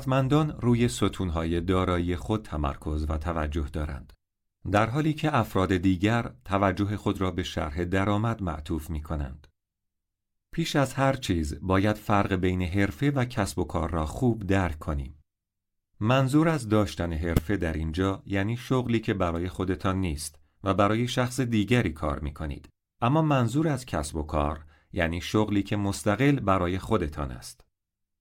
ثروتمندان روی ستونهای دارایی خود تمرکز و توجه دارند در حالی که افراد دیگر توجه خود را به شرح درآمد معطوف می کنند. پیش از هر چیز باید فرق بین حرفه و کسب و کار را خوب درک کنیم. منظور از داشتن حرفه در اینجا یعنی شغلی که برای خودتان نیست و برای شخص دیگری کار می کنید. اما منظور از کسب و کار یعنی شغلی که مستقل برای خودتان است.